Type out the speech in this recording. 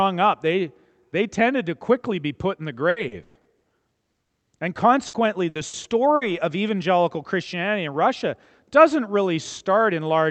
up, they, they tended to quickly be put in the grave. And consequently, the story of evangelical Christianity in Russia doesn't really start in large